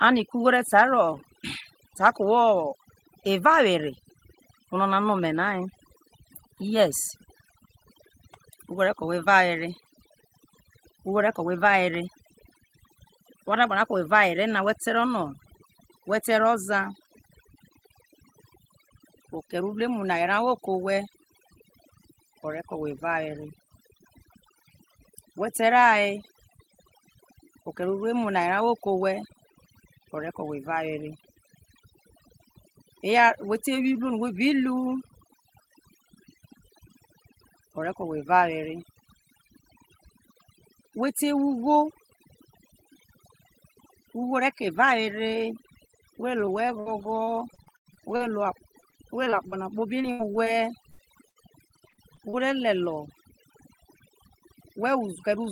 Ani ko ugho re sai ko owho evawere? Ono na no me na ye yes ugho re ko owho evawere owa ro akpo na ke owe evawere no we te rono whe te ro oza okere uruemu no aye ra owo ko owhe ore ke evawere we te ro aye okere uruemu no aye ra owo ko owhe ore ko we eva were iya we te bi wo iluo no we bi lu ore ko owe evawere wete wo ugho, ugho re ke evawere ore lelie owe gho gho lelie akpo za kpobi rie owha ugho re le lieo we wo oghere